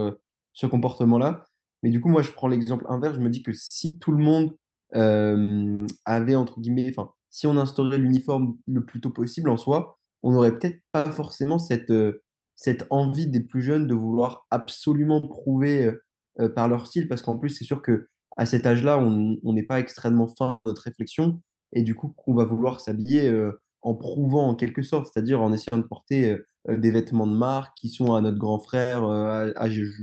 euh, ce comportement-là. Mais du coup, moi, je prends l'exemple inverse. Je me dis que si tout le monde euh, avait, entre guillemets, enfin, si on instaurait l'uniforme le plus tôt possible en soi, on n'aurait peut-être pas forcément cette, euh, cette envie des plus jeunes de vouloir absolument prouver euh, euh, par leur style. Parce qu'en plus, c'est sûr que à cet âge-là, on on n'est pas extrêmement fin notre réflexion. Et du coup, qu'on va vouloir s'habiller. euh, en prouvant en quelque sorte, c'est-à-dire en essayant de porter euh, des vêtements de marque qui sont à notre grand frère, euh, à, à je